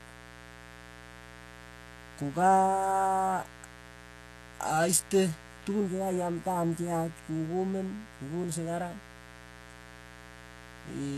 kukaaiste tukun chekiam kaam cheyaach ku kumin, kukuul sigara,